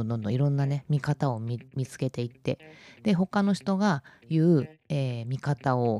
どんどんどんいろんなね見方を見つけていってで他の人が言う、えー、見方を